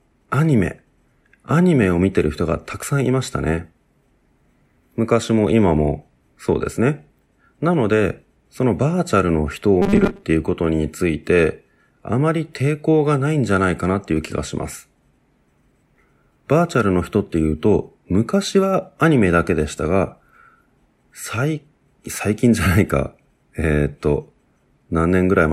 アニメ、アニメを見てる人がたくさんいましたね。昔も今もそうですね。なので、そのバーチャルの人を見るっていうことについて、あまり抵抗がないんじゃないかなっていう気がします。バーチャルの人っていうと、昔はアニメだけでしたが、最、最近じゃないか。えー、っと、何年ぐらい